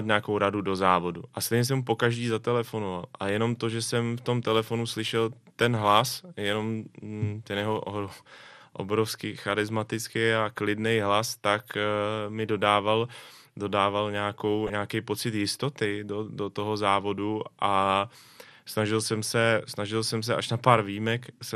nějakou radu do závodu. A stejně jsem mu pokaždý zatelefonoval. A jenom to, že jsem v tom telefonu slyšel ten hlas, jenom mm, ten jeho obrovský charismatický a klidný hlas, tak eh, mi dodával dodával nějakou, nějaký pocit jistoty do, do toho závodu a snažil jsem, se, snažil jsem se, až na pár výjimek, jsem